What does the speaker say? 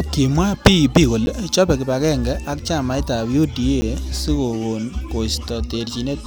Kimwa PEP kole chopei kipagenge ak chamait ab UDA sikokon koisto terjinet